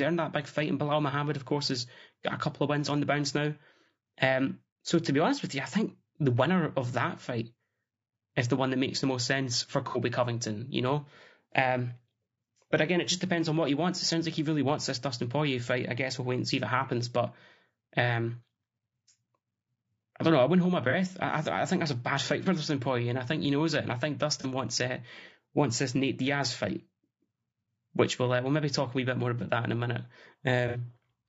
earned that big fight, and Belal Muhammad, of course, has got a couple of wins on the bounce now. Um, so to be honest with you, I think the winner of that fight is the one that makes the most sense for Colby Covington, you know? Um, but again, it just depends on what he wants. It sounds like he really wants this Dustin Poirier fight. I guess we'll wait and see if it happens. But um, I don't know. I wouldn't hold my breath. I, I, I, think that's a bad fight for Dustin Poirier, and I think he knows it. And I think Dustin wants it, wants this Nate Diaz fight which we'll, uh, we'll maybe talk a wee bit more about that in a minute. Um,